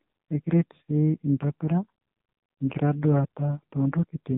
ekiret si intobira engitaduata tontokitin